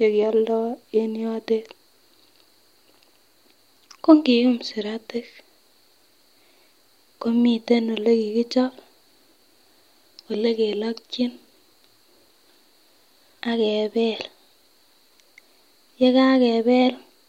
chekioldo en yotet. Ko nkiyum sirutik komiten ole kikochob olekilokin ak kebel yekakebel